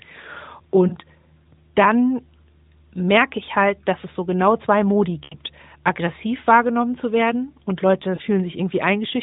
Und dann merke ich halt, dass es so genau zwei Modi gibt. Aggressiv wahrgenommen zu werden und Leute fühlen sich irgendwie eingeschüchtert